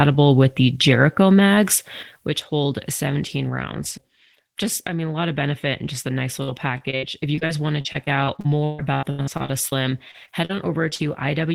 compatible with the Jericho mags, which hold 17 rounds just i mean a lot of benefit and just a nice little package if you guys want to check out more about the masada slim head on over to